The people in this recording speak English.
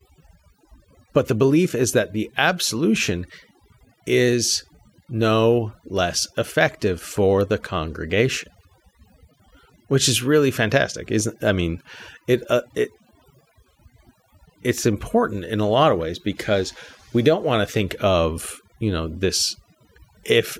the belief is that the absolution is no less effective for the congregation, which is really fantastic. Isn't I mean, it uh, it it's important in a lot of ways because we don't want to think of you know this if